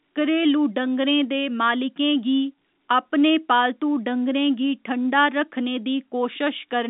घरेलू डंगरें दे मालिकें गी अपने पालतू डंगरें गी ठण्डा रक्खने दी कोशश